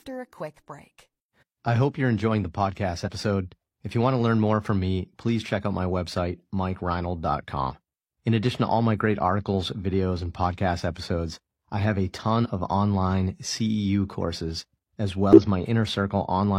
a quick break. I hope you're enjoying the podcast episode. If you want to learn more from me, please check out my website, mikereinold.com. In addition to all my great articles, videos, and podcast episodes, I have a ton of online CEU courses, as well as my Inner Circle online